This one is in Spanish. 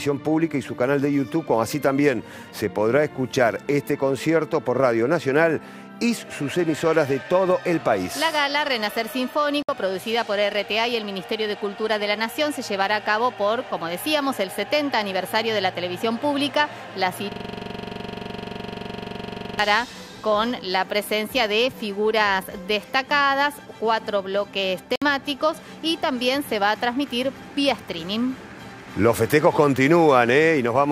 pública y su canal de YouTube, así también se podrá escuchar este concierto por Radio Nacional y sus emisoras de todo el país. La gala Renacer Sinfónico, producida por RTA y el Ministerio de Cultura de la Nación, se llevará a cabo por, como decíamos, el 70 aniversario de la televisión pública. La cita contará con la presencia de figuras destacadas, cuatro bloques temáticos y también se va a transmitir vía streaming. Los festejos continúan ¿eh? y nos vamos